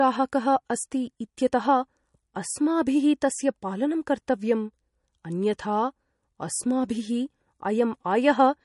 ग्राहकः अस्ति इत्यतः अस्माभिः तस्य पालनं कर्तव्यम्, अन्यथा अस्माभिः अयं आयः